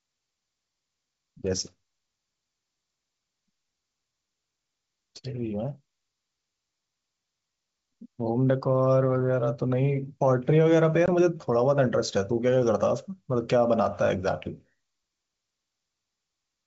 जैसे सही है होम डेकोर वगैरह तो नहीं पॉटरी वगैरह पे यार मुझे थोड़ा बहुत इंटरेस्ट है तू क्या क्या करता है उसमें मतलब क्या बनाता है एग्जैक्टली